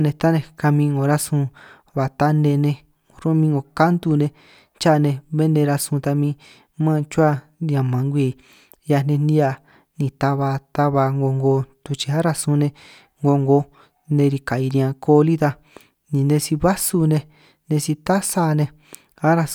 nej tanej kamin 'ngo rasun ba taaj nne nej ro'min 'ngo kantu nej, cha nej bé nej rasun ta min mán chuhua riñan man ngwii 'hiaj nej nihia, ni ta ba ta ba 'ngo 'ngo tuchej aráj sun nej 'ngo 'ngo nne ri' ka'i riñan koo lí ta, ni nej sij basu nej nej si-tasa nej aráj